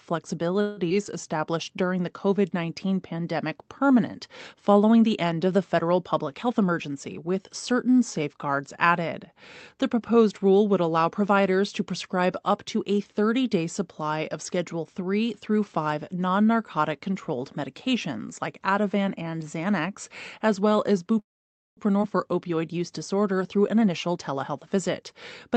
flexibilities established during the COVID 19 pandemic permanent following the end of the federal public health emergency, with certain safeguards added. The proposed rule would allow providers to prescribe up to a 30 day supply of Schedule 3 through 5 non narcotic controlled medications like Ativan and Xanax, as well as buprenorphine for opioid use disorder through an initial telehealth visit, but